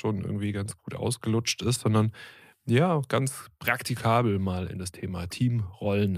schon irgendwie ganz gut ausgelutscht ist, sondern ja, ganz praktikabel mal in das Thema Teamrollen